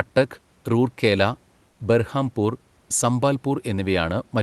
കട്ടക്ക്, റൂർക്കേല, ബെർഹാംപൂർ, സംബാൽപൂർ എന്നിവയാണ്